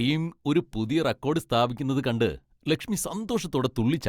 team ഒരു പുതിയ record സ്ഥാപിക്കുന്നത് കണ്ട് ലക്ഷ്മി സന്തോഷത്തോടെ തുള്ളിച്ചാടി